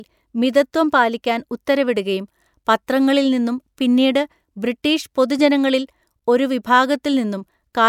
മിതത്വം പാലിക്കാൻ ഉത്തരവിടുകയും പത്രങ്ങളിൽനിന്നും പിന്നീട് ബ്രിട്ടീഷ് പൊതുജനങ്ങളിൽ ഒരു വിഭാഗത്തില്‍നിന്നും